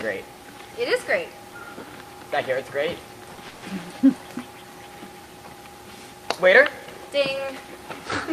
great. It is great. I hear it's great. Waiter?